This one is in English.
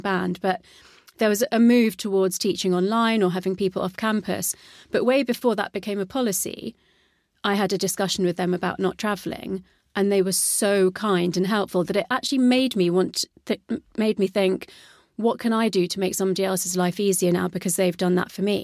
banned, but there was a move towards teaching online or having people off campus. But way before that became a policy, I had a discussion with them about not travelling, and they were so kind and helpful that it actually made me want th- made me think, what can I do to make somebody else's life easier now because they've done that for me?